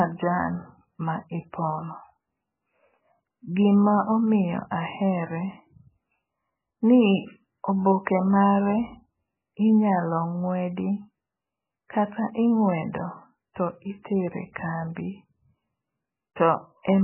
majan ma ipono gima omiyo ahere ni oboke mare inyalo ng'wedi kata ing'wedo to itere kambi to